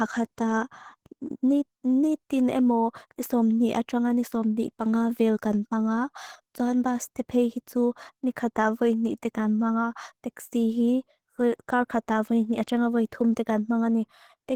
Kakata nit- nitin emo isom ni atrangan isom ni panga vil gan manga, tsuan bas te pehi hitu nikata voi ni te kan manga. Teksi hi, kar kata voi ni atrangan voi tum te kan manga ni,